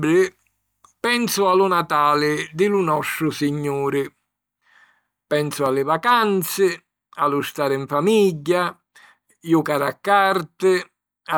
pensu a lu Natali di lu nostru Signuri. Pensu a li vacanzi, a lu stari 'n famigghia, jucari a carti,